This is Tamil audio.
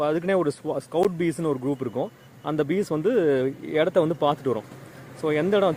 அதுக்குன்னே ஒரு ஸ்கவுட் பீஸ்னு ஒரு குரூப் இருக்கும் அந்த பீஸ் வந்து இடத்த வந்து பார்த்துட்டு வரும் ஸோ எந்த இடம்